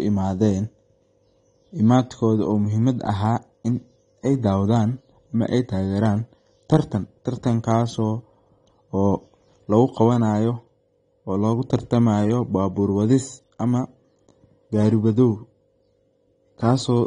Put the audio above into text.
imadhen, imadkodha oo muhumad ahaa in ay dawadhan ama ay tageran tartan, tartankas oo lagu qabanayo oo logu tartamayo babur wadhis ama gari wadhow kaso